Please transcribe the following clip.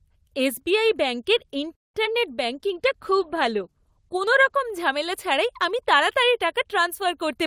SBI ব্যাঙ্কের internet ব্যাঙ্কিংটা খুব ভাল। কোনোরকম ঝামেলা ছাড়াই আমি তাড়াতাড়ি টাকা ট্রান্সফার করতে